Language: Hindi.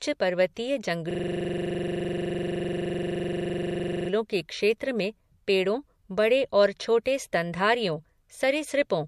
पर्वतीय जंगलों के क्षेत्र में पेड़ों, बड़े और छोटे स्तनधारियों, सरीसृपों